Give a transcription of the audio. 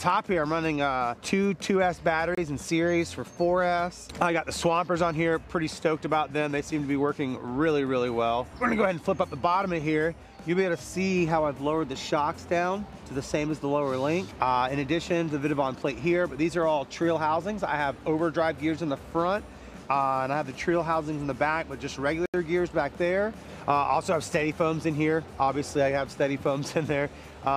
top here, I'm running uh, two 2S batteries in series for 4S. I got the swampers on here, pretty stoked about them. They seem to be working really, really well. We're gonna go ahead and flip up the bottom of here You'll be able to see how I've lowered the shocks down to the same as the lower link. Uh, in addition, the Vitavon plate here, but these are all trail housings. I have overdrive gears in the front, uh, and I have the trail housings in the back, but just regular gears back there. Uh, also have steady foams in here. Obviously, I have steady foams in there.